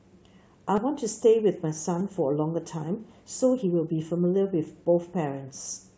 I want to stay with my son for a longer time so he will be familiar with both parents